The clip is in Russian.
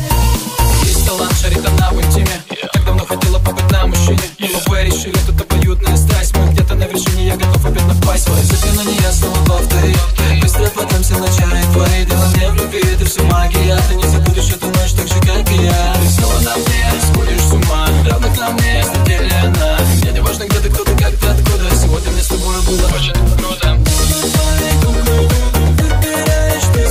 She let